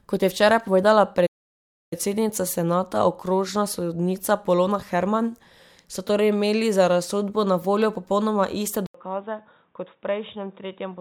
Kot je včeraj povedala predsednica senata, okrožna sodnica Polona Herman, so torej imeli za razsodbo na voljo popolnoma iste dokaze kot v prejšnjem, tretjem postopku.